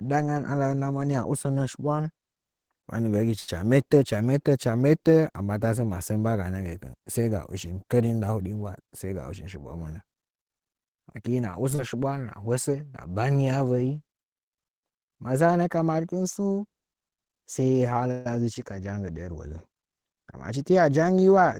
ndɨɗangən hala hɨcha moni a usənə shiɓulan bwandɨvəgi hɨcha mittə hɨcha mettə amma tasə anyan banganə gəkin hɨchi kɨriin ɗɨn nda hudin saiga ushin shiɓwaunəngən aki hɨna usə shiɓwan hɨna bangi avə’i ma dzaanə ka maɗkɨn tsu sai hala dzɨchi ka jangə derwolə nggami achi tiwa janggi wa